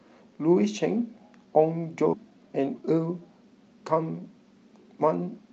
Louis Chen Ong Tjoe and Eu Keng Mun